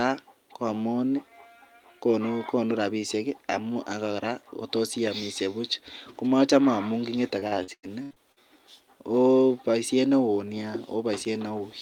amun konu rabishek akoraa kotos iyamishe Buch komachame amun kingete kasit niton akobaishet neonia